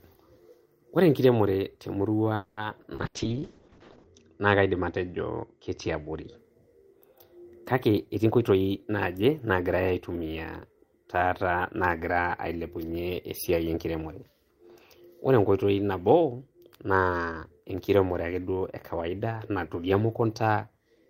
Ore enkiremore temurua natii, naa kaidim atejo ketii abori. Kake etii nkoitoi naaje nagirai atumia taata nagira ailepunye esiai enkirimore. Ore enkoitoi nabo, naa enkiremore taata ekawaida naturi emukunda